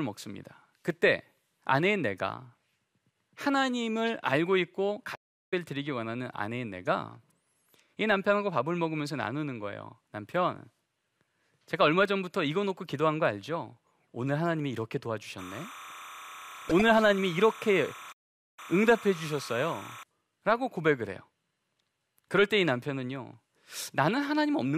먹습니다. 그때 아내인 내가 하나님을 알고 있고 가정 예배를 드리기 원하는 아내인 내가 이 남편하고 밥을 먹으면서 나누는 거예요. 남편, 제가 얼마 전부터 이거 놓고 기도한 거 알죠? 오늘 하나님이 이렇게 도와주셨네. 오늘 하나님이 이렇게 응답해 주셨어요. 라고 고백을 해요. 그럴 때 이 남편은요. 나는 하나님 없는